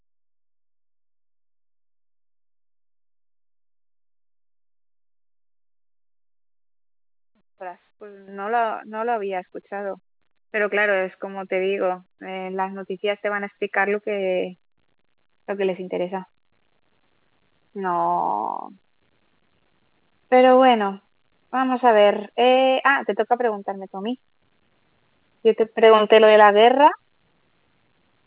tras, pues no lo, no lo había escuchado, pero claro, es como te digo, eh, las noticias te van a explicar lo que, lo que les interesa, no, pero bueno, vamos a ver, eh, ah, te toca preguntarme, Tommy, yo te pregunté lo de la guerra,